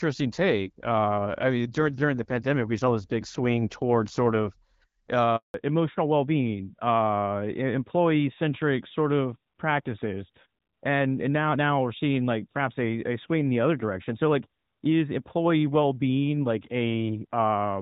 interesting take uh i mean during during the pandemic we saw this big swing towards sort of uh emotional well-being uh employee centric sort of practices and and now now we're seeing like perhaps a, a swing the other direction so like is employee well-being like a uh